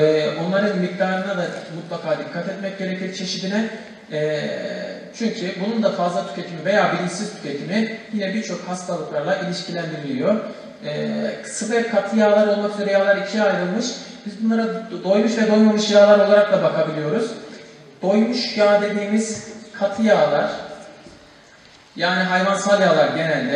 Ee, onların miktarına da mutlaka dikkat etmek gerekir çeşidine. Ee, çünkü bunun da fazla tüketimi veya bilinçsiz tüketimi yine birçok hastalıklarla ilişkilendiriliyor. Ee, kısa ve katı yağlar olmak üzere yağlar ikiye ayrılmış. Biz bunlara doymuş ve doymamış yağlar olarak da bakabiliyoruz. Doymuş yağ dediğimiz katı yağlar, yani hayvansal yağlar genelde